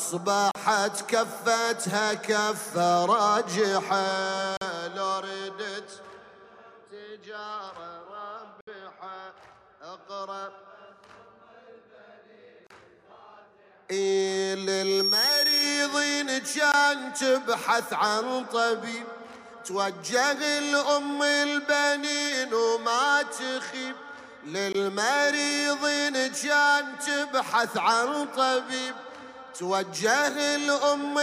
أصبحت كفتها كفة راجحة لو ردت تجارة رابحة اقرب إيه للمريض كان تبحث عن طبيب توجه الأم البنين وما تخيب للمريض كان تبحث عن طبيب توجه الأم